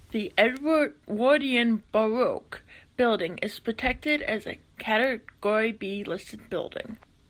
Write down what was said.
The Edwardian Baroque building is protected as a category B listed building.